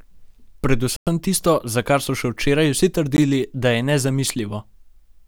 Predvsem tisto, za kar so še včeraj vsi trdili, da je nezamisljivo.